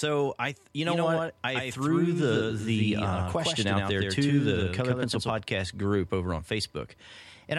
so I, you know what, I threw the the uh, question out there to the Colored Pencil Podcast group over on Facebook, and